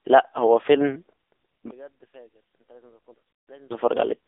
لا هو فيلم بجد فاجر انت لازم تكون لازم تتفرج عليه